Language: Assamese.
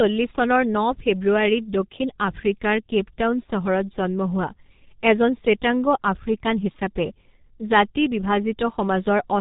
চল্লিছ চনৰ ন ফেব্ৰুৱাৰীত দক্ষিণ আফ্ৰিকাৰ কেইপটাউন চহৰত জন্ম হোৱা এজন শ্বেতাংগ আফ্ৰিকান হিচাপে জাতি বিভাজিত সমাজৰ